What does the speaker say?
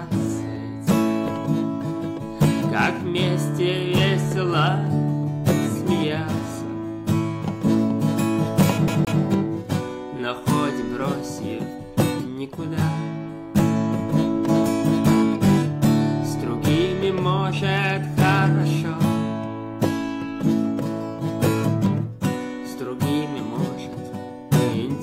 как вместе весело смеялся Но хоть бросив никуда С другими может хорошо